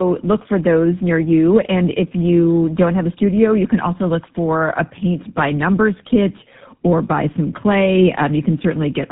look for those near you. And if you don't have a studio, you can also look for a paint by numbers kit or buy some clay. Um, you can certainly get